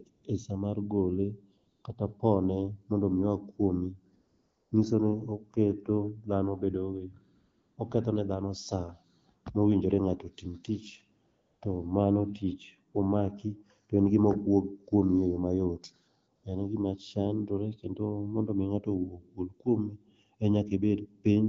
e sa mar gole kata pone mondo omi oa kuomi. Ng'iso ni oketo dhano bedo gi, oketo ne dhano sa mowinjre ng'ato otim tich, to mano tich komaki to en gima ok wuog kuomi e yo mayot. Kendo en gima chandore kendo mondo omi ng'ato ogol kuome, nyaka ibed piny